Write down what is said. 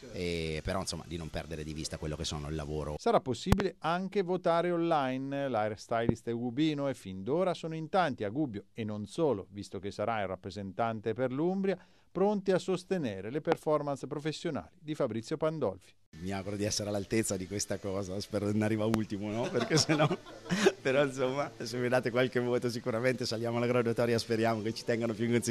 e, però insomma di non perdere di vista quello che sono il lavoro. Sarà possibile anche votare online, l'airstylist è Gubino e fin d'ora sono in tanti a Gubbio e non solo, visto che sarà il rappresentante per l'Umbria, pronti a sostenere le performance professionali di Fabrizio Pandolfi. Mi auguro di essere all'altezza di questa cosa, spero che non arriva ultimo, no? Perché sennò però insomma se mi date qualche voto sicuramente saliamo alla graduatoria speriamo che ci tengano più in